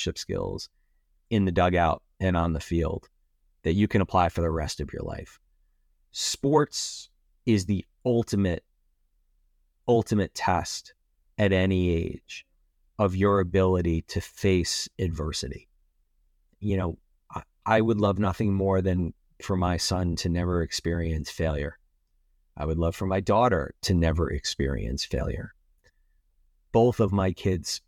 skills in the dugout and on the field that you can apply for the rest of your life. Sports is the ultimate ultimate test at any age of your ability to face adversity. You know, I would love nothing more than for my son to never experience failure. I would love for my daughter to never experience failure. Both of my kids